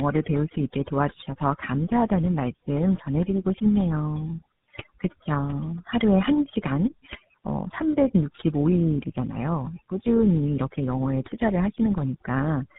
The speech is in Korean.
영어를 배울 수 있게 도와주셔서 감사하다는 말씀 전해드리고 싶네요. 그쵸. 하루에 1시간, 어, 365일이잖아요. 꾸준히 이렇게 영어에 투자를 하시는 거니까,